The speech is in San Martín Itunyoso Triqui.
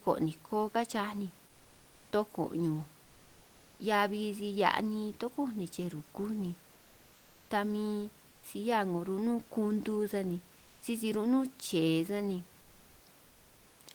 niko kán chaaj ni toko ñunj 'hiabi si hea'nin tokó ne' chej rukuj ni, ta min si 'hiá 'ngo ru'nún kuntu sani sisi ru'nun che'e sani